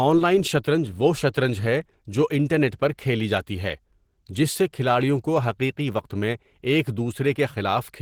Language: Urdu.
آن لائن شطرنج وہ شطرنج ہے جو انٹرنیٹ پر کھیلی جاتی ہے، جس سے کھلاڑیوں کو حقیقی وقت میں ایک دوسرے کے خلاف